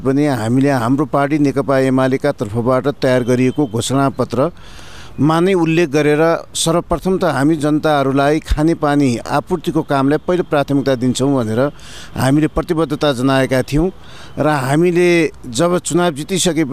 पनि हामीले हाम्रो पार्टी नेकपा एमालेका तर्फबाट तयार गरिएको घोषणापत्र मा नै उल्लेख गरेर सर्वप्रथम त हामी जनताहरूलाई खानेपानी आपूर्तिको कामलाई पहिलो प्राथमिकता दिन्छौँ भनेर हामीले प्रतिबद्धता जनाएका थियौँ र हामीले जब चुनाव जितिसकेपछि